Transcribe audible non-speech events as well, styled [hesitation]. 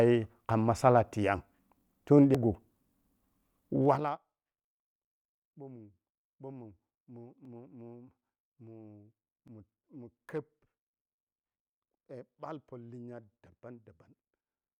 kha masala ti yam tun ƌi gho wala ɓou mun, bou mun mum-mun-mun-mun-mun [hesitation] mun kheb [hesitation] balli poh lenya dabam-dabam